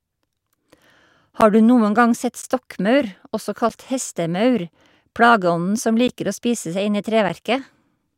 Har du noen gang sett stokkmaur , også kalt hestemaur, plageånden som liker å spise seg inn i treverket?